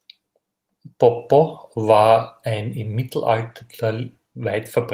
Boppo war ein im Mittelalter weit